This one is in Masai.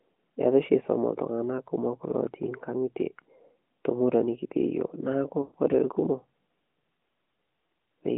naa etu shi eisoma ltung'ana kumok etii nkangite temurua nikitii yooh naaku kore lkumoo